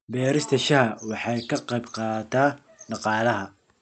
Beerista shaaha waxay ka qayb qaadataa dhaqaalaha.